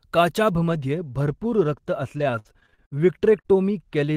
काचाभमध्ये भरपूर रक्त असल्यास विट्रेक्टोमी केली जाते.